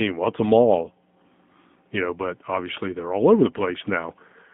what's well, a mall? you know, but obviously they're all over the place now.